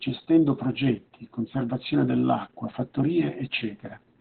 gestendo progetti, conservazione dell'acqua, fattorie ecc.